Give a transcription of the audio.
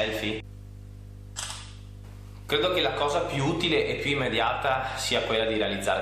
selfie? Credo che la cosa più utile e più immediata sia quella di realizzare